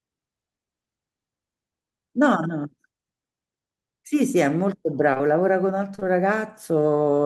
No, no. Sì, sì, è molto bravo, lavora con un altro ragazzo,